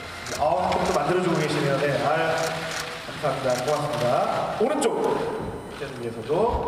아, 하트도 만들어주고 계시네요. 네, 아, 유 감사합니다. 고맙습니다. 오른쪽, 시청자님께서도